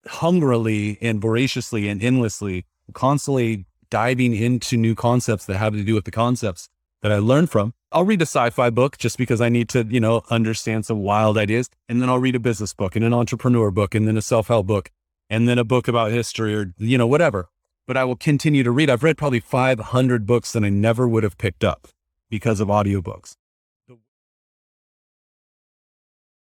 hungrily and voraciously and endlessly, constantly diving into new concepts that have to do with the concepts that I learned from. I'll read a sci-fi book just because I need to, you know, understand some wild ideas. And then I'll read a business book and an entrepreneur book and then a self-help book and then a book about history or, you know, whatever. But I will continue to read. I've read probably 500 books that I never would have picked up because of audiobooks. The way to maintain a conversation with highly